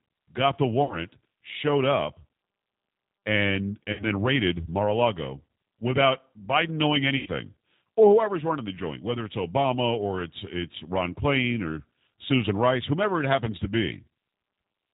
got the warrant, showed up, and and then raided Mar-a-Lago without Biden knowing anything, or whoever's running the joint, whether it's Obama or it's it's Ron Klain or Susan Rice, whomever it happens to be.